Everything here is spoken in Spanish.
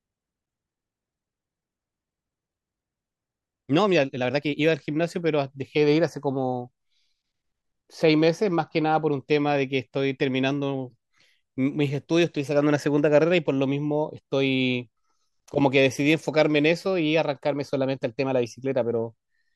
No, mira, la verdad que iba al gimnasio, pero dejé de ir hace como seis meses, más que nada por un tema de que estoy terminando m- mis estudios, estoy sacando una segunda carrera y por lo mismo estoy como que decidí enfocarme en eso y arrancarme solamente al tema de la bicicleta, pero